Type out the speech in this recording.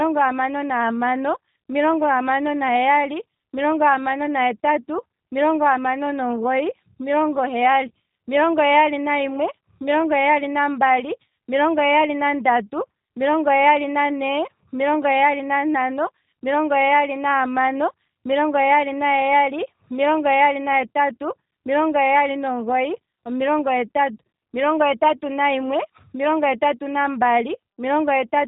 Omilongo hamano nahamano, omilongo hamano naheyali, omilongo hamano nahetatu, omilongo hamano nomugoyi, omilongo heyali, omilongo heyali nahimwe, omilongo heyali nambali, omilongo heyali nandatu, omilongo heyali niine, omilongo heyali nantano, omilongo heyali nahamano, omilongo heyali naheyali, omilongo heyali nahetatu, omilongo heyali nomugoyi, omilongo hetatu, omilongo hetatu nambali, omilongo hetatu nambali, omilongo hetatu